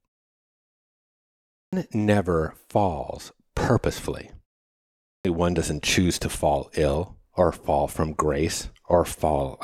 One never falls purposefully. one doesn't choose to fall ill or fall from grace or fall